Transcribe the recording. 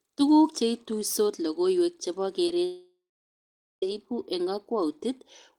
Tuguk cheituisot logoiwek chebo keretab cheibu eng akautit